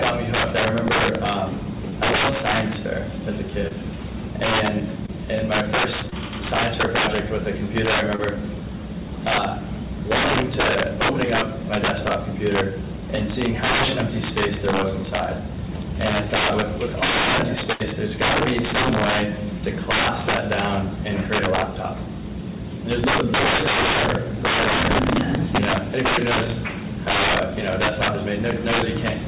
got me hooked. I remember um, I loved science fair as a kid, and and my first science fair project with a computer, I remember uh, wanting to opening up my desktop computer and seeing how much empty space there was inside. And I thought, with, with all that empty space, there's got to be some way to collapse that down and create a laptop. And it was the, the worst idea ever, right? Like, You know, anybody who knows how uh, you know a desktop is made knows you can't